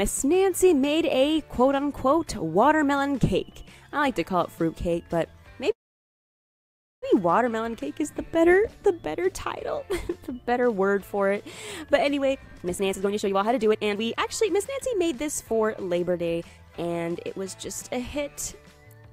Miss Nancy made a quote unquote watermelon cake. I like to call it fruit cake, but maybe watermelon cake is the better the better title, the better word for it. But anyway, Miss Nancy is going to show you all how to do it and we actually Miss Nancy made this for Labor Day and it was just a hit.